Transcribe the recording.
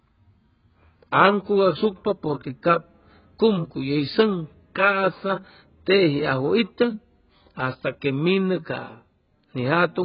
uŋcugasucpa porque cap cumcuy hʉy sʉŋ ca'sa teji ajwʉ itʉ hasta que minʉ ca ni jatʉŋ